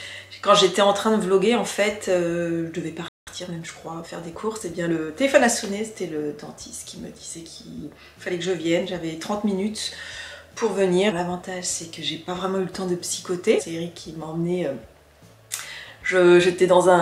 Quand j'étais en train de vloguer en fait, euh, je devais partir même je crois faire des courses, et eh bien le téléphone a sonné, c'était le dentiste qui me disait qu'il fallait que je vienne, j'avais 30 minutes pour venir. L'avantage c'est que j'ai pas vraiment eu le temps de psychoter, c'est Eric qui m'a emmené euh, J'étais dans